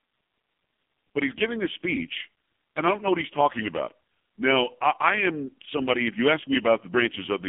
but he's giving a speech, and I don't know what he's talking about. Now, I, I am somebody. If you ask me about the branches of